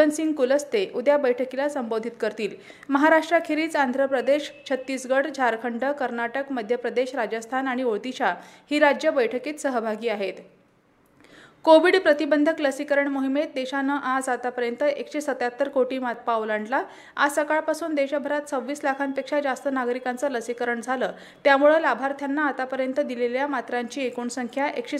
फग्गनसिंग कुलस्ते उद्या बैठकीला संबोधित करतील महाराष्ट्राखेरीज आंध्र प्रदेश छत्तीसगड झारखंड कर्नाटक मध्य प्रदेश राजस्थान आणि ओदिशा ही राज्य बैठकीत सहभागी आहेत कोविड प्रतिबंधक लसीकरण मोहिमेत देशानं आज आतापर्यंत एकशे सत्याहत्तर कोटी टप्पा ओलांडला आज सकाळपासून देशभरात सव्वीस लाखांपेक्षा जास्त नागरिकांचं लसीकरण झालं त्यामुळे लाभार्थ्यांना आतापर्यंत दिलेल्या मात्रांची एकूण संख्या एकशे